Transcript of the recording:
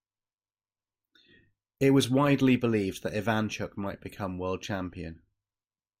It was widely believed that Ivanchuk might become World Champion.